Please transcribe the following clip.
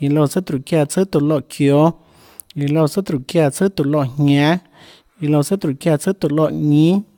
iã loúã tsùàtróhå çiáã tsùâ tóå loè çióâ, iã loúã tsùàtróhå çiáã tsùâ tóå loèjñánâ, iã loúã tsùàtróhå çiáã tsùâ tóå loèñínâ,